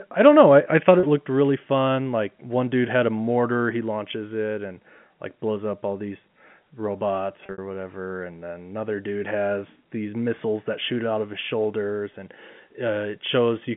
I don't know. I, I thought it looked really fun. Like one dude had a mortar, he launches it and like blows up all these robots or whatever. And then another dude has these missiles that shoot out of his shoulders. And uh, it shows you